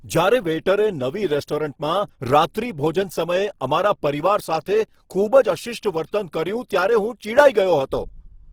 જ્યારે વેઈટરે નવી રેસ્ટોરન્ટમાં રાત્રિભોજન સમયે અમારા પરિવાર સાથે ખૂબ જ અશિષ્ટ વર્તન કર્યું ત્યારે હું ચિડાઈ ગયો હતો.